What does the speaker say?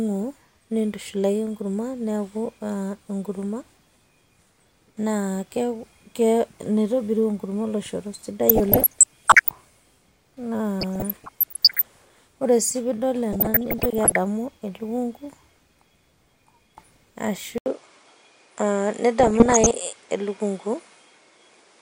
nintushulaki engurma neeku engurma naa keeku kee keitobiru engurma oloshoro sidai oleng', ore sii peidol nintoki adamu elukunku ashu aa nidamu naji elukunku